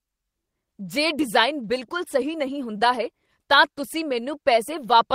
ਜੇ ਡਿਜ਼ਾਈਨ ਬਿਲਕੁਲ ਸਹੀ ਨਹੀਂ ਹੁੰਦਾ ਹੈ, ਤਾਂ ਤੁਸੀਂ ਮੈਨੂੰ ਪੈਸੇ ਵਾਪਸ